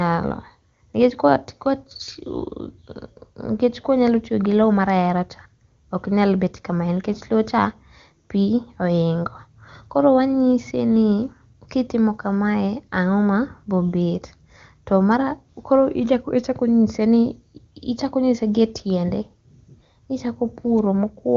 manyal. Nikech konyalo tiyo gi lo mar rahera cha ok nyal bet kame nikech lo cha pi oingo. Koro wanyise ni kitimo kamae ang'o ma bobet. Tokoro ichako nyise ni ichako nyise gi etiende ichako puro mokwongo